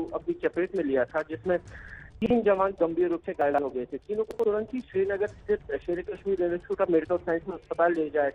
अपनी चपेट में लिया था जिसमें तीन जवान गंभीर रूप से घायल हो गए थे तीनों को तुरंत ही श्रीनगर स्थित शेर कश्मीर इंस्टीट्यूट का मेडिकल साइंस में अस्पताल ले जाया